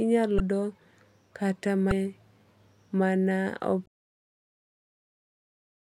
inyalo godo kata mana